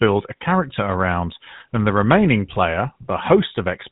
build a character around. And the remaining player, the host of